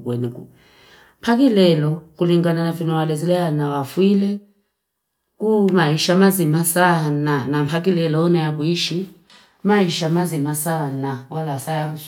kukwenye kuu. Paki lelo kulingana na fino waleslea na wafuile. Kuu maisha mazi masahana, na paki lelo unayakuhishi, maisha mazi masahana, wala saya